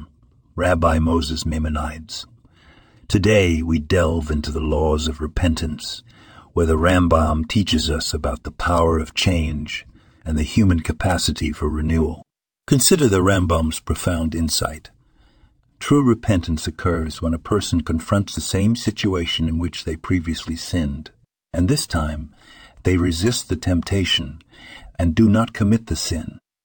Rabbi Moses Maimonides. Today we delve into the laws of repentance, where the Rambam teaches us about the power of change and the human capacity for renewal. Consider the Rambam's profound insight. True repentance occurs when a person confronts the same situation in which they previously sinned, and this time they resist the temptation and do not commit the sin.